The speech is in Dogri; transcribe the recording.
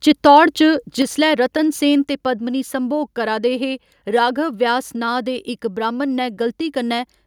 चित्तौड़ च, जिसलै रतन सेन ते पद्मिनी संभोग करा दे हे, राघव व्यास नांऽ दे इक ब्राह्‌‌मन ने गलती कन्नै